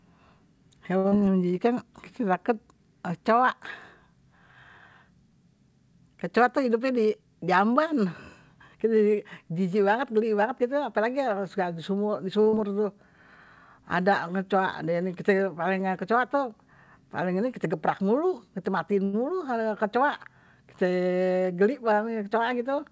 Hewan yang menjijikan kecoa tu hidupnya dijamban, jadi jijik banget, gelik banget, apalagi kalau di sumur. Ada kecoa, ada yang paling nggak kecewa, paling ini kite geprak mulu, kite matiin mulu kalau nggak kecoa, kecegelik banget kalau nggak kecoa